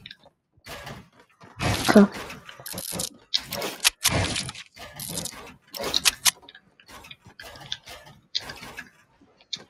Okay.